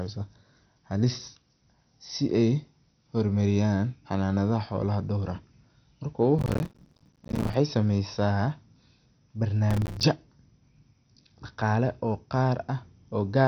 caawisa, halis si aay uhor mariyaan hanadaha xoolaha door ah, marka uhore waxeey sameysa, barnamija daqaala oo qaar